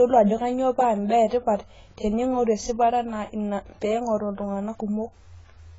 ajo kanyoo paa embaa etipat teningi'oru esipata na ina peeng'or ilntung'ana kumok